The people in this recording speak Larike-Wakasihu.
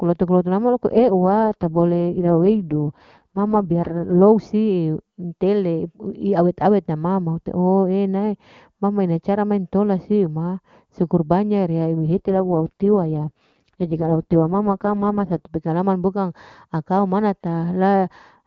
koloto-koloto nama loko euwa tak bole irai weudu, ma ma ber lousi intele ui awet-awet amama oo e'ena, ma ma cara ma intola siu ma, syukur banyak riya ewe hete lau wau tiwa ya, jadi kalu hutiwa ma ma kang ma ma satu pekarangan bukang akau manata, la